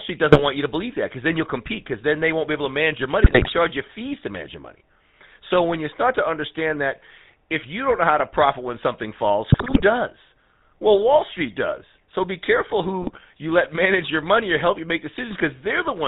Street doesn't want you to believe that because then you'll compete because then they won't be able to manage your money and they charge you fees to manage your money. So when you start to understand that if you don't know how to profit when something falls, who does? Well, Wall Street does. So be careful who you let manage your money or help you make decisions because they're the ones